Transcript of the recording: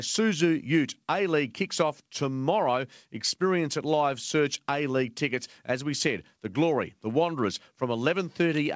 Isuzu Ute A League kicks off tomorrow. Experience it live. Search A League tickets. As we said, the Glory, the Wanderers, from 11:30